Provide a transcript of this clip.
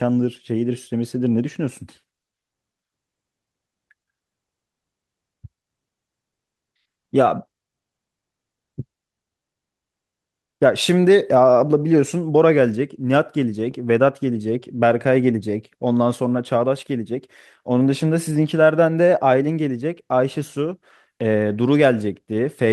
mekandır, şeyidir, süslemesidir. Ne düşünüyorsun? Ya Ya şimdi ya abla biliyorsun Bora gelecek, Nihat gelecek, Vedat gelecek, Berkay gelecek, ondan sonra Çağdaş gelecek. Onun dışında sizinkilerden de Aylin gelecek, Ayşe Su, e, Duru gelecekti,